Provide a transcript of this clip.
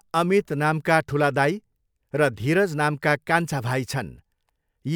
अमित नामका ठुला दाइ र धीरज नामका कान्छा भाइ छन्, यी